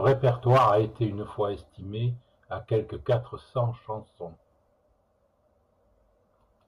répertoire a été une fois estimé à quelque quatre cents chansons.